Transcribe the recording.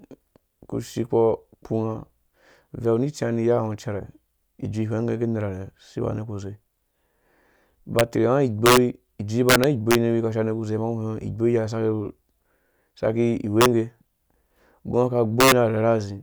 ku shikpɔ kuma vew ni tsiwa ri iya ngɔ cerhe ijui hwenge gɛ nerha nɛ siwa unerh kuze ba tirhunga igboi ijui ba nuwa igboi unerh wi ka shiya unerh kuze ngo hwengɔ gɛ igboi yia saka wu saki iwenge ngɔ gu ngɔ ka gboi na rhera